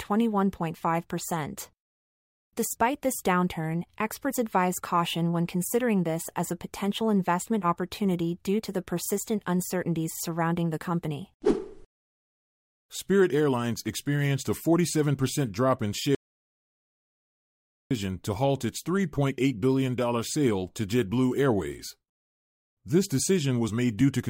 21.5%. Despite this downturn, experts advise caution when considering this as a potential investment opportunity due to the persistent uncertainties surrounding the company. Spirit Airlines experienced a 47% drop in shares decision to halt its $3.8 billion sale to JetBlue Airways. This decision was made due to